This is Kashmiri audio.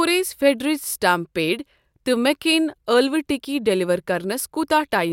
کوریز فٮ۪در ٹچ سٹینٛپ پیڈ تہٕ مٮ۪ک کیٖن ٲلوٕ ٹِکی ڈیلیور کرنَس کوٗتاہ ٹایم